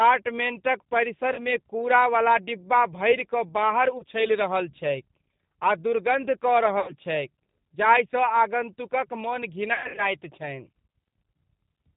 अपार्टमेंटक परिसरमे कूड़ावला डिब्बा भरि कऽ बाहर उछलि रहल छैक आ दुर्गन्ध कऽ रहल छैक जाहिसँ आगन्तुकक मन घिना जाइत छनि।